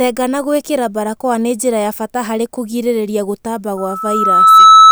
na gũĩkĩra mbarakoa nĩ njĩra ya bata harĩ kũgirĩrĩa gũtamba gwa vairaci